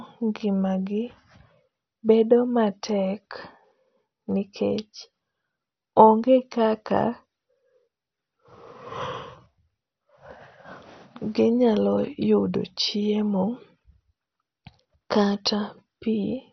ngima gi bedo matek nikech onge kaka ginyalo yudo chiemo kata pi